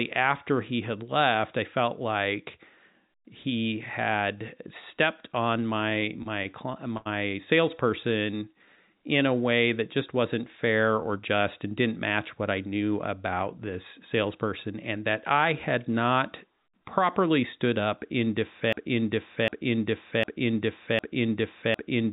after he had left, I felt like he had stepped on my my my salesperson in a way that just wasn't fair or just and didn't match what I knew about this salesperson, and that I had not properly stood up in defense